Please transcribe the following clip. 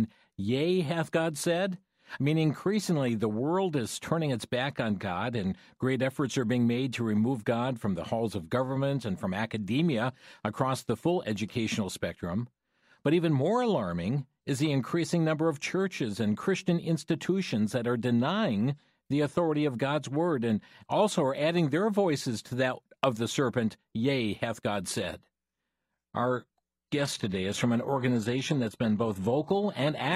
Yea, hath God said? I mean, increasingly, the world is turning its back on God, and great efforts are being made to remove God from the halls of government and from academia across the full educational spectrum. But even more alarming is the increasing number of churches and Christian institutions that are denying the authority of God's word and also are adding their voices to that of the serpent, Yea, hath God said. Our guest today is from an organization that's been both vocal and